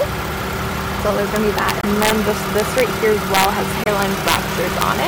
so there's gonna be that. And then just this right here as well has hairline fractures on it.